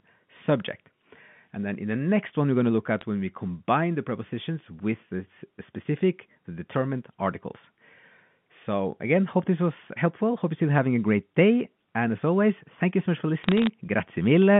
subject. And then in the next one, we're going to look at when we combine the prepositions with the specific, the determined articles. So, again, hope this was helpful. Hope you're still having a great day. And as always, thank you so much for listening. Grazie mille.